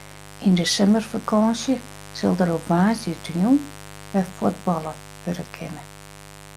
Yn de simmerfakânsje sil der op woansdeitejûn wer fuotballe wurde kinne.